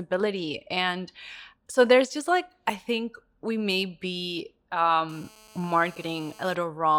accessibility. And so there's just like, I think we may be um, marketing a little